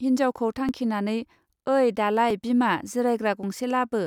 हिन्जावखौ थांखिनानै ओइ दालाय बिमा जिरायग्रा गंसे लाबो.